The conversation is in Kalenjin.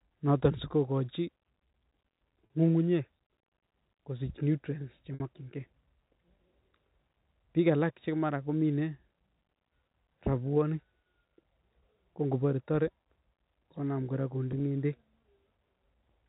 noton sikikochi ng'ung'unyek kosich nutrients chemokying'ee, biik alak chemara komine robwonik kong'obore tore konam kora konde ng'endek.